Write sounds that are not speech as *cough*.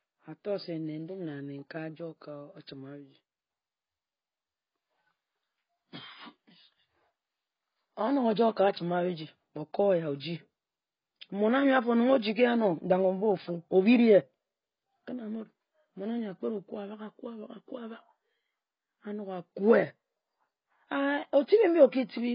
ator se ndum na nenkae ajoi ka ochima-biji *noise* onok ojoi ka ochima-biji, okor oya oji mon-ayor afor ndangha mba ofu, obiri ye. Okǝn Amit, mon ayor akpet okue abak, akue abak, a nok akue-e *hesitation* otibi mbi oki tibi,